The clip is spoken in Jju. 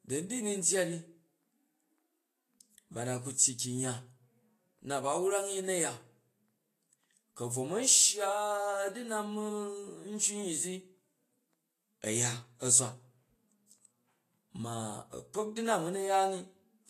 da ni di nun dyat ni, ba na ku tyyi nyungya na ba wrangni na̱ ya, ka bvo man shya du̱nam ncunyyi ti a̱ya a swa, ma a̱k pa̱k du̱nam u̱ na ya ni